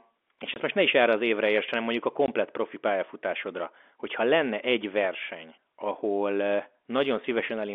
és ezt most ne is erre az évre érts, hanem mondjuk a komplet profi pályafutásodra, hogyha lenne egy verseny, ahol nagyon szívesen